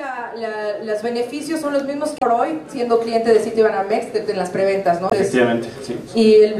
los beneficios son los mismos que por hoy siendo cliente de City Banamex en las preventas, ¿no? Efectivamente, sí. Y el